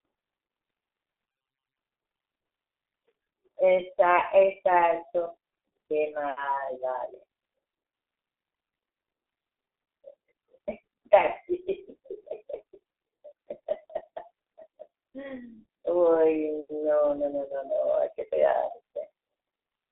Esa, exacto. Qué mal, vale. Casi. Uy, no, no, no, no, no. Hay que pegarse.